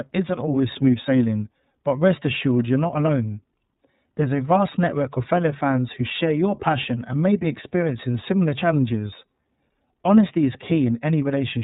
isn't always smooth sailing, but rest assured you're not alone. There's a vast network of fellow fans who share your passion and may be experiencing similar challenges. Honesty is key in any relationship.